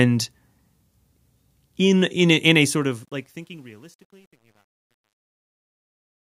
and in in a, in a sort of like thinking realistically, thinking about designers getting paid